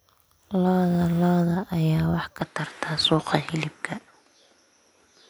Lo'da lo'da ayaa wax ka tarta suuqa hilibka.